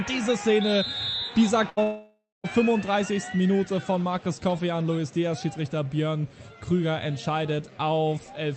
diese Szene dieser Kontakt 35. Minute von Markus Koffi an Luis Diaz. Schiedsrichter Björn Krüger entscheidet auf